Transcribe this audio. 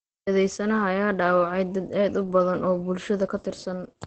Eedeysanaha ayaa dhaawacay dad aad u badan oo bulshada ka tirsan.